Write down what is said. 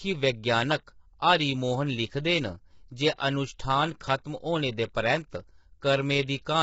वैज्ञानक हरि मोहन लिखदे न जे अनुश्ठान खत्म होने दे परैंत्त, करमें दी